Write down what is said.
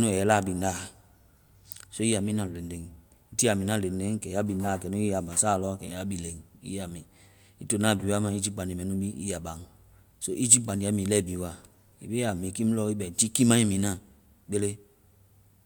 a yɛ ii la biŋda. So i ya bi na len len. i tia aa bi na léŋléŋ. Kɛ ya binda, kɛ i ya basa i ya waa i tona jii kpandi mɛ nu mi ii ya baŋ. So ii jii kpandiɛ mi lɛi bi wa. I be a mi kimu lɔ i bɛ jii kimae mina, kpele!